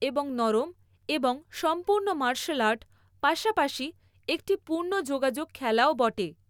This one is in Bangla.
এবং নরম এবং সম্পূর্ণ মার্শাল আর্ট, পাশাপাশি একটি পূর্ণ যোগাযোগ খেলাও বটে।